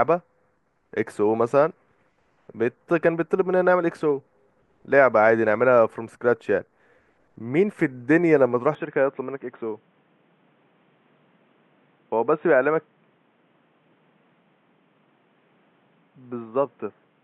لعبه اكس او مثلا بت... كان بيطلب مننا نعمل اكس او لعبه عادي نعملها فروم سكراتش يعني مين في الدنيا لما تروح شركه يطلب منك اكس او هو بس بيعلمك بالظبط